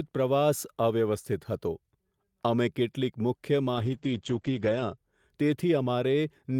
પ્રવાસ અવ્યવસ્થિત હતો, અમે કેટલીક મુખ્ય માહિતી ચૂકી ગયાં, તેથી અમારે